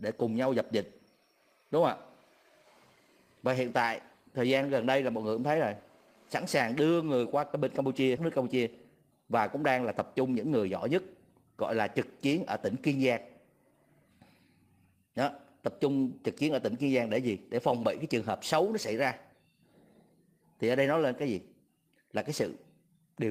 để cùng nhau dập dịch đúng không ạ và hiện tại thời gian gần đây là mọi người cũng thấy rồi sẵn sàng đưa người qua bên Campuchia nước Campuchia và cũng đang là tập trung những người giỏi nhất gọi là trực chiến ở tỉnh Kiên Giang đó tập trung trực chiến ở tỉnh Kiên Giang để gì để phòng bị cái trường hợp xấu nó xảy ra thì ở đây nói lên cái gì là cái sự điều